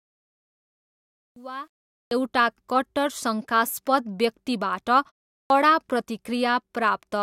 चिन्ताले युवा, एउटा कट्टर शङ्कास्पद व्यक्तिबाट कडा प्रतिक्रिया प्राप्त